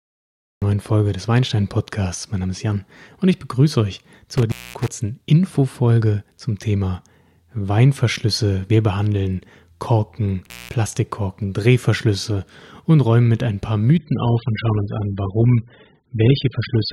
neuen Folge des Weinstein Podcasts. Mein Name ist Jan und ich begrüße euch zu kurzen Infofolge zum Thema Weinverschlüsse. Wir behandeln Korken, Plastikkorken, Drehverschlüsse und räumen mit ein paar Mythen auf und schauen uns an, warum welche Verschlüsse